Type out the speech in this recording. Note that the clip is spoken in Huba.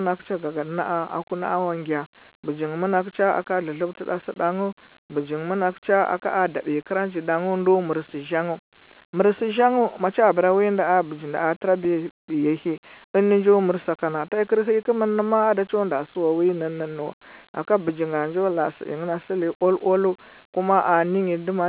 manakɚ cha gagadi naa a ku na o gya bɚgi ngɚ manakɚ cha aka o lɚlɚbtɚ ɗo sɚ ɗaughɚ bɚgi ngɚ monakɚu cha a dabiya kɚra nji ɗaughɚ ndo mɚr sɚ zaughɚ mɚr zaghɚ ma cho abɚra wi ɗa o ɚgi-da tarabiya za hya ɚnɚ njo mɚr sakana taikɚr hɚi kɚmɚn nɚ ma’a da cho nda sɚ wa wi nnɚnɚ wa aka bɚgi nga njo la. a sɚ ingɚ na sɚli oal oalu kuma a nɚ nyi dɚino